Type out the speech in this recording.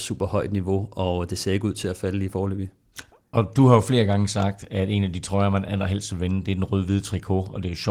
super højt niveau, og det ser ikke ud til at falde lige forløbig. Og du har jo flere gange sagt, at en af de trøjer, man allerhelst vil vinde, det er den røde-hvide trikot. Og det er jo